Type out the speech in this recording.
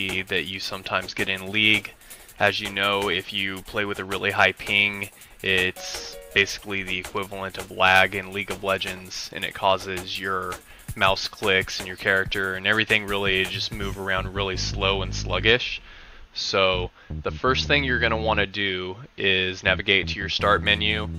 that you sometimes get in League. As you know, if you play with a really high ping, it's basically the equivalent of lag in League of Legends, and it causes your mouse clicks and your character and everything really just move around really slow and sluggish. So the first thing you're going to want to do is navigate to your start menu.